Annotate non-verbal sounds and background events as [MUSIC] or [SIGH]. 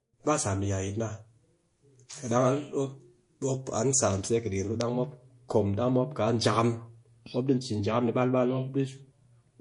ba sam di ya yit na, dang [HESITATION] an kaa samse ki dikin lu, ɓe dang mop di cin jakam ni ɓalbal, mop di